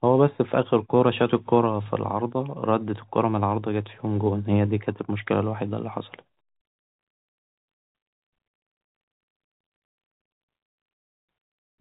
هو بس في آخر كورة شاط الكورة في العارضة ردت الكورة من العارضة جت فيهم جون هي دي كانت المشكلة الوحيدة اللي حصلت